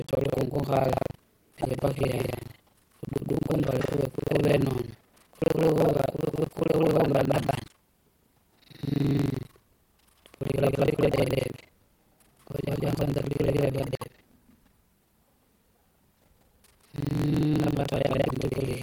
nditole ukunguhara, ndivike pakyanya, kudukumbala kuve- kuvenunu, kule kuva kuvek- kuvandabana, pulikira pulikira padebe, ngoja kwanza ndipulikire padebe. apa tayari ndipukire,